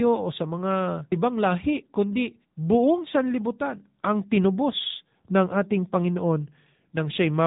o sa mga ibang lahi, kundi buong sanlibutan ang tinubos ng ating Panginoon nang siya'y